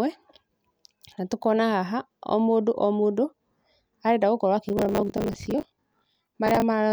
na tũkona haha, o mũndũ o mũndũ arenda gũkorwo akĩgũra maguta macio, marĩa maroneka